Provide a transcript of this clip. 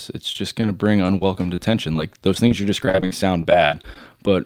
it's just gonna bring unwelcome attention. Like those things you're describing sound bad, but